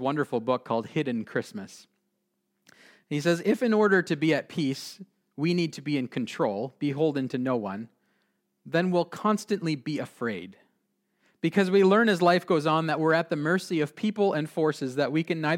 wonderful book called Hidden Christmas. He says, If in order to be at peace, we need to be in control, beholden to no one, then we'll constantly be afraid. Because we learn as life goes on that we're at the mercy of people and forces that we can neither